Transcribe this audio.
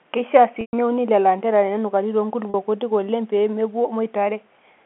Keishaa sii neuni lelo anterera nenukari too nkulupuok kutik oleng pee mepuo moitare.